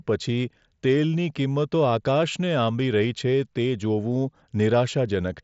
પછી તેલની કિંમતો આકાશને આંબી રહી છે તે જોવું નિરાશાજનક